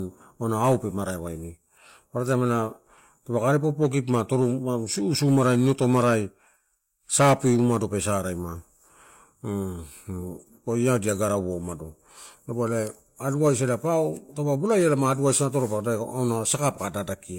auna au pe marai waini. Paparataim ela taupaka ari popo forgive, turuma ususu marai, hito marai, sapei umado pe saraima pua ia dia agaraumado. Dapau advice ela ma pau taupe bolaia ma advice tadi